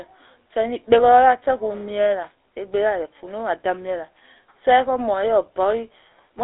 itse ili lkpeghowora, itse khymiera. legbe khaire fulere uwada mera itse omo khairo ba li,